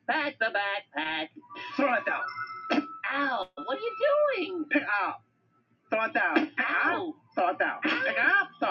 backpack, the backpack. Throw it down. Ow, what are you doing? Pick up. Throw it down. Ow. Throw it down. Pick it up. Throw